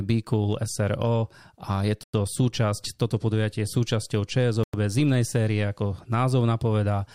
Bikul, SRO a je to súčasť, toto podujatie je súčasťou ČSOB zimnej série, ako názov napovedá